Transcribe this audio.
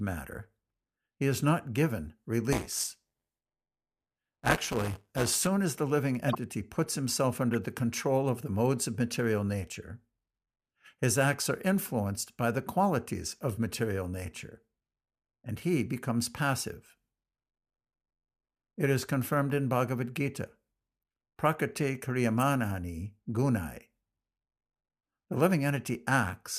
matter, he is not given release. Actually, as soon as the living entity puts himself under the control of the modes of material nature, his acts are influenced by the qualities of material nature, and he becomes passive. It is confirmed in Bhagavad Gita prakate kriyamanani gunai. The living entity acts